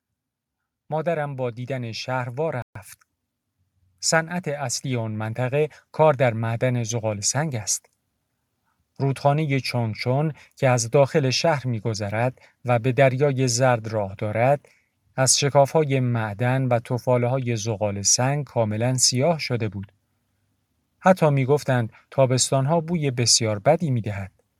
مادرم با دیدن شهر وا رفت. صنعت اصلی آن منطقه کار در معدن زغال سنگ است. رودخانه چونچون که از داخل شهر میگذرد و به دریای زرد راه دارد از شکافهای معدن و توفاله های زغال سنگ کاملا سیاه شده بود. حتی می گفتند تابستانها بوی بسیار بدی می دهد